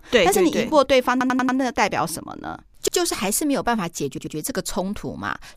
对，但是你赢过对方，那个代表什么呢？就是还是没有办法解决这个冲突嘛，